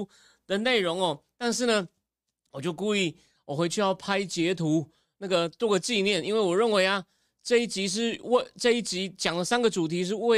的内容哦，但是呢，我就故意我回去要拍截图，那个做个纪念，因为我认为啊，这一集是为这一集讲了三个主题是为